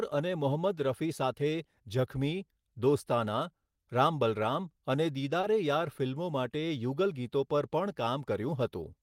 અને મોહમ્મદ રફી સાથે 'ઝખમી', 'દોસ્તાના', 'રામ બલરામ' અને 'દીદાર એ યાર' ફિલ્મો માટે યુગલ ગીતો પર પણ કામ કર્યું હતું.